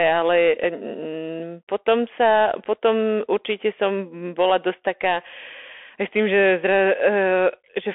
ale mm, potom sa, potom určite som bola dosť taká, aj s tým, že, zra, uh, že